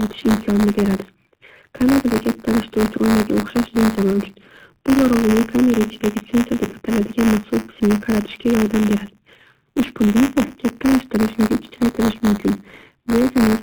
kiritishni imkonini beradi. Kamerada kattalashtiruvchi oynaga oxshash linza mavjud. Bu yorug'likni kamera ichidagi sensor deb ataladigan maxsus qismga qaratishga yordam beradi. Ushbu linza kattalashtirish yoki kichraytirishi mumkin. Bu esa